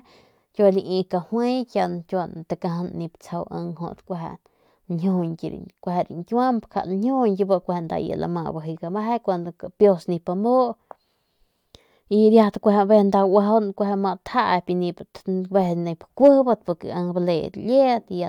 lii kajuai pik kiua takajan nip tsjau linjiujuñk ru kueje nkiuamp kue linjiujuñ kueje nda ma gameje kpius nip amu y riat nda ma aujan y nip tjaap pus aveces nip kuejep porque in balidat liedat